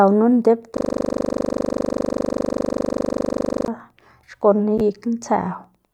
no ndipta xgonná gikná tsëw,